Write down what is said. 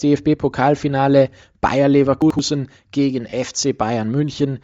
DFB-Pokalfinale Bayer Leverkusen gegen FC Bayern München.